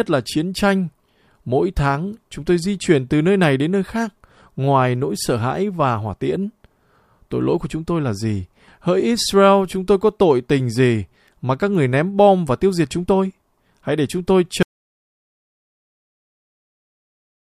nhất là chiến tranh. Mỗi tháng, chúng tôi di chuyển từ nơi này đến nơi khác, ngoài nỗi sợ hãi và hỏa tiễn. Tội lỗi của chúng tôi là gì? Hỡi Israel, chúng tôi có tội tình gì mà các người ném bom và tiêu diệt chúng tôi? Hãy để chúng tôi trở